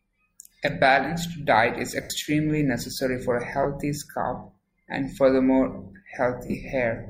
A balanced diet is extremely necessary for a healthy scalp and furthermore healthy hair.